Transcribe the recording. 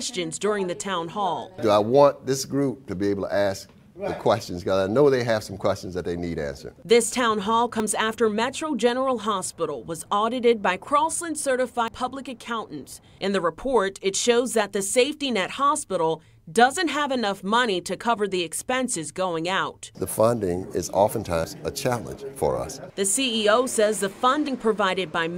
questions during the town hall. Do I want this group to be able to ask the questions because I know they have some questions that they need answered. This town hall comes after Metro General Hospital was audited by Crosslin certified public accountants. In the report, it shows that the safety net hospital doesn't have enough money to cover the expenses going out. The funding is oftentimes a challenge for us. The CEO says the funding provided by